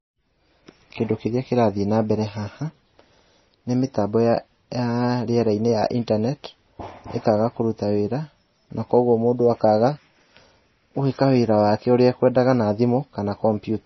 Kĩndũ kĩrĩa kĩrathiĩ nambere haha, nĩ mĩtambo ya ya rĩera-inĩ ya internet, ĩkaga kũruta wĩra na kuoguo mũndũ akaga gwĩka wĩra wake ũrĩa ekwedaga na thimũ kana kompiuta.